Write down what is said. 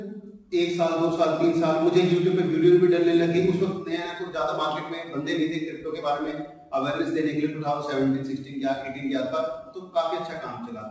एक साल दो साल तीन साल मुझे यूट्यूब पे वीडियो भी डलने लगी उस वक्त नया तो ज्यादा मार्केट में बंदे नहीं थे क्रिप्टो के बारे में अवेयरनेस देने के लिए टू थाउजेंड सेवनटीन सिक्सटीन या था तो काफी अच्छा काम चला